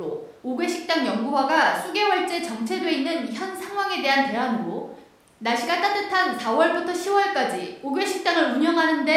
5개 식당 연구화가 수개월째 정체돼 있는 현 상황에 대한 대안으로 날씨가 따뜻한 4월부터 10월까지 오괴 식당을 운영하는데